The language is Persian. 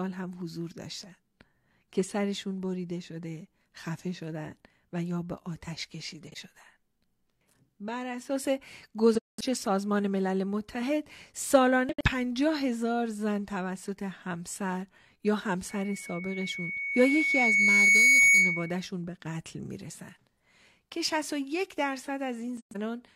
هم حضور داشتند که سرشون بریده شده، خفه شدن و یا به آتش کشیده شدن. بر اساس گزارش سازمان ملل متحد سالانه 50 هزار زن توسط همسر یا همسر سابقشون یا یکی از مردای خانوادهشون به قتل میرسن که 61 درصد از این زنان